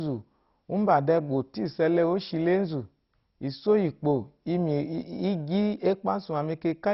mu gagyi enzu iso iyi ukpo egyi ekpasu ma mekaka